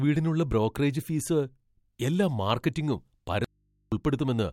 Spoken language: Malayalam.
വീടിനുള്ള ബ്രോക്കറേജ് ഫീസ് എല്ലാ മാർക്കറ്റിംഗും പരസ്യവും ഉൾപ്പെടുത്തുമെന്ന്